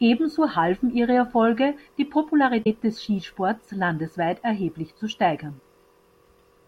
Ebenso halfen ihre Erfolge, die Popularität des Skisports landesweit erheblich zu steigern.